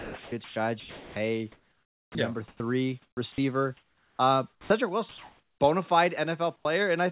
it's a good strategy to pay a yeah. number three receiver, uh, but Cedric Wilson, bona fide NFL player, and I